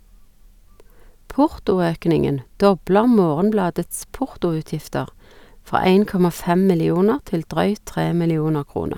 Portoøkningen dobler Morgenbladets portoutgifter fra 1,5 millioner til drøyt tre millioner kroner.